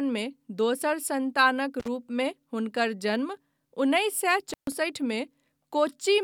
दोसर सन्तानक रूपमे हुनकर जन्म उन्नैस सए चौंसठि मे कोच्चीमे